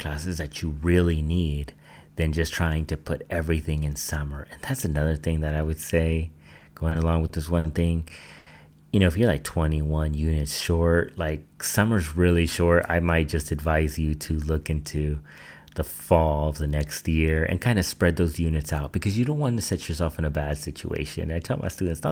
classes that you really need than just trying to put everything in summer. And that's another thing that I would say going along with this one thing. You know, if you're like 21 units short, like summer's really short, I might just advise you to look into the fall of the next year and kind of spread those units out because you don't want to set yourself in a bad situation. I tell my students, not